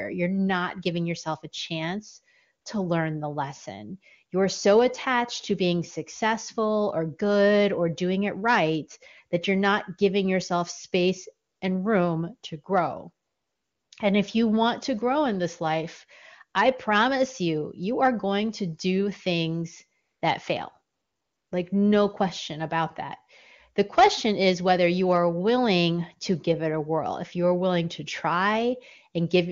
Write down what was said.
you're not giving yourself a chance to learn the lesson. You're so attached to being successful or good or doing it right that you're not giving yourself space and room to grow. And if you want to grow in this life, I promise you, you are going to do things that fail. Like, no question about that. The question is whether you are willing to give it a whirl, if you're willing to try and give